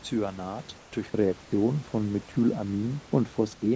durch Reaktion von Methylamin und Phosgen